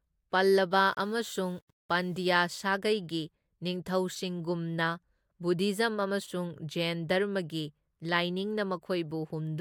ꯄꯜꯂꯕ ꯑꯃꯁꯨꯡ ꯄꯥꯟꯗ꯭ꯌ ꯁꯥꯒꯩꯒꯤ ꯅꯤꯡꯊꯧꯁꯤꯡꯒꯨꯝꯅ ꯕꯨꯗꯙꯤꯖꯝ ꯑꯃꯁꯨꯡ ꯖꯩꯢꯟ ꯙꯔꯃꯒꯤ ꯂꯥꯏꯅꯤꯡꯅ ꯃꯈꯣꯏꯕꯨ ꯍꯨꯝꯗꯨꯅ